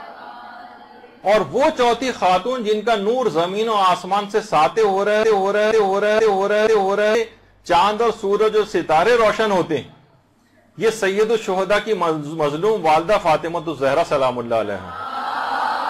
और वो चौथी खातून जिनका नूर जमीन और आसमान से साते हो रहे हैं चांद और सूरज और सितारे रोशन होते हैं ये सैयद शहदा की मजलूम वालदा फातिमा तो जहरा सलाम